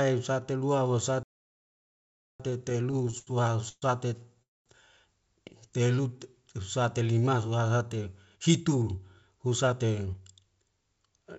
sain husate lua husate telu sua husa tet telu husat telima husa vitu husate.